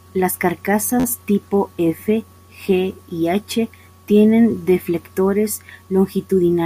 las carcasas tipo F, G y H tienen deflectores longitudinales.